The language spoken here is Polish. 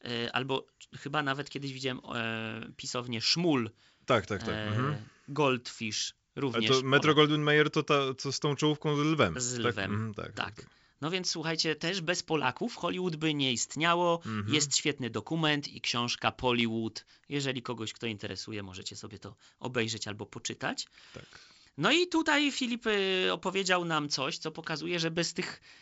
e, albo chyba nawet kiedyś widziałem e, pisownie Szmul, tak, tak, tak. E, mhm. Goldfish również. A to Metro Goldwyn Mayer to, ta, to z tą czołówką z lwem. Z tak? lwem, mhm, tak, tak. tak. No więc słuchajcie, też bez Polaków Hollywood by nie istniało. Mhm. Jest świetny dokument i książka Pollywood. Jeżeli kogoś, kto interesuje, możecie sobie to obejrzeć albo poczytać. Tak. No i tutaj Filip y, opowiedział nam coś, co pokazuje, że bez tych